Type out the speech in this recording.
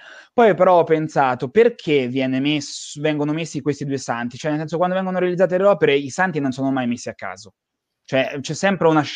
Poi però ho pensato perché messo, vengono messi questi due santi? Cioè, nel senso, quando vengono realizzate le opere, i santi non sono mai messi a caso. Cioè, c'è sempre una